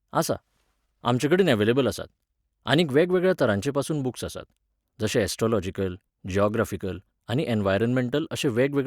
आसा. आमचे कडेन अव्हेलेबल आसात. आनीक वेगवेगळ्या तरांचेपासून बूक्स आसात. जशे ऍस्ट्रॉलॉजिकल, ज्यॉग्रॉफिकल आनीक ऍनवायरॉमॅंटल अशे वेगवेगळे